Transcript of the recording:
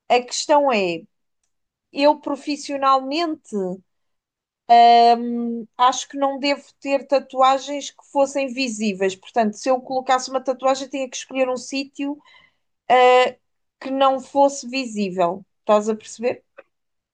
A questão é, eu profissionalmente acho que não devo ter tatuagens que fossem visíveis. Portanto, se eu colocasse uma tatuagem, tinha que escolher um sítio que não fosse visível. Estás a perceber?